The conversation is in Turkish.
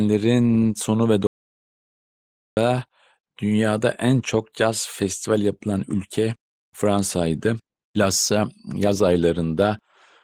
sonu ve başında dünyada en çok caz festival yapılan ülke Fransa'ydı. Lassa yaz aylarında